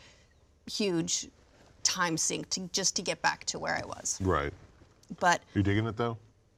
huge time sink to just to get back to where I was. Right. But you are digging it though?